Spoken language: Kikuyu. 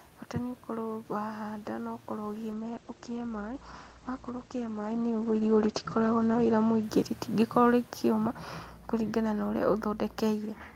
bata nĩũkorũo wahanda nokorũo ũkĩ, ũkĩhe maĩ, wakorũo ũkĩhe maĩ nĩũguo irigũ rĩtikoragũo na wĩra mũingĩ rĩtingĩkorũo rĩkĩũma, kũringana na ũrĩa ũthondekeire.